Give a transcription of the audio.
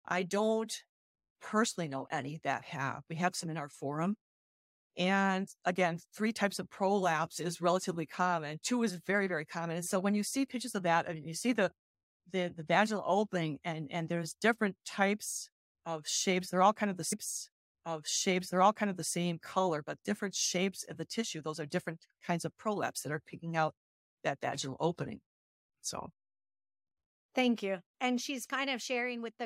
I don't personally know any that have. We have some in our forum, and again, three types of prolapse is relatively common. Two is very, very common. And so when you see pictures of that, I mean, you see the, the, the vaginal opening and, and there's different types of shapes. They're all kind of the same color, but different shapes of the tissue. Those are different kinds of prolapse that are picking out that vaginal opening. So. Thank you. And she's kind of sharing with the